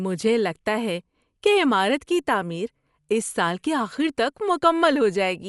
مجھے لگتا ہے کہ عمارت کی تعمیر اس سال کے آخر تک مکمل ہو جائے گی۔